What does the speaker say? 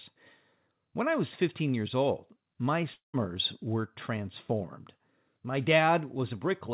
When I was 15 years old, my summers were transformed. My dad was a bricklayer,